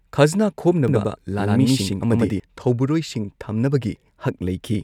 ꯈꯖꯅꯥ ꯈꯣꯝꯅꯕ ꯂꯥꯟꯃꯤꯁꯤꯡ ꯑꯃꯗꯤ ꯊꯧꯕꯨꯔꯣꯢꯁꯤꯡ ꯊꯝꯅꯕꯒꯤ ꯍꯛ ꯂꯩꯈꯤ꯫